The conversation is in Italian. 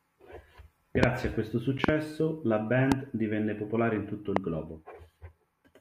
Grazie a questo successo, la band divenne popolare in tutto il globo.